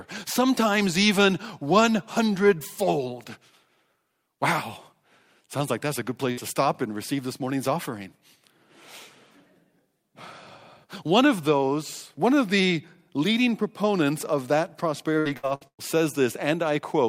sometimes even 100 fold. Wow, sounds like that's a good place to stop and receive this morning's offering. One of those, one of the leading proponents of that prosperity gospel says this, and I quote,